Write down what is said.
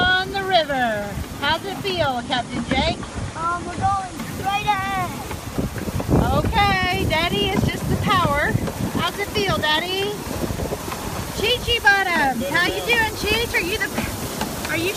on the river. How's it feel, Captain Jake? Um, we're going straight ahead. Okay, Daddy is just the power. How's it feel, Daddy? Cheechy Chi Bottom. How you doing, Cheech? Are you the are you